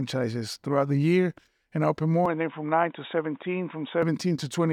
franchises throughout the year and opened more. And then from nine to 17, from 17 to